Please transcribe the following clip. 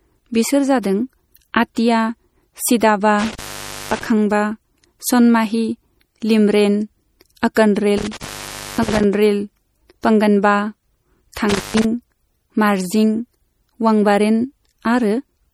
बिसोर जादों आटिया सिदाबा, पाखांबा, सनमाही, लीमरेन, अकनरेल, थंगनरेल, पंगनबा, मार्जिं, वांबारेन आरो